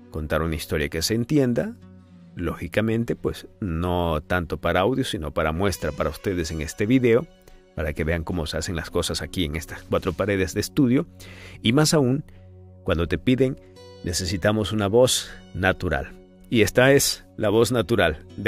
contar una historia que se entienda, lógicamente, pues no tanto para audio, sino para muestra para ustedes en este video, para que vean cómo se hacen las cosas aquí en estas cuatro paredes de estudio, y más aún, cuando te piden, necesitamos una voz natural. Y esta es la voz natural, de